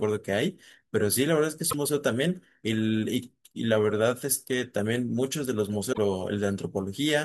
recuerdo que hay, pero sí, la verdad es que es museo también. Y, l- y- y la verdad es que también muchos de los museos, ejemplo, el de antropología,